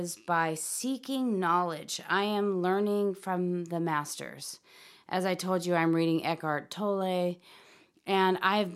by seeking knowledge. I am learning from the masters. As I told you, I'm reading Eckhart Tolle, and I've